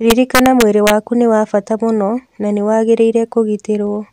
Ririkana mwĩrĩ waku nĩ wa bata mũno na nĩ wagĩrĩire kũgitĩrũo.